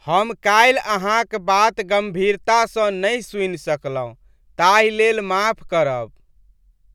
हम काल्हि अहाँक बात गम्भीरतासँ नहि सुनि सकलहुँ ताहिलेल माफ करब।